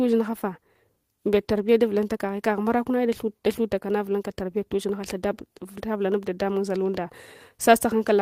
tushinghafa mbel tarbiye davulunta kaghi kagh marakunna dathu dathuyaka ana vulunka tarbiya tushingha vita vulanab dadamung zallunda sasa hankalla